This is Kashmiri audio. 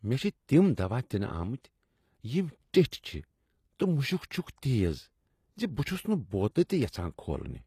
مےٚ چھ تِم دوا دنہ آمتۍ یِم ٹِیٹھۍ چھ تہٕ مشُک چُھکھ تیز زِ بہٕ چھس نہٕ بوتلہٕ تِہ یژھان کھولنِہ۔